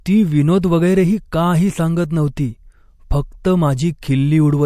ती विनोद वगैरेही काही सांगत नव्हती, फक्त माझी खिल्ली उडवत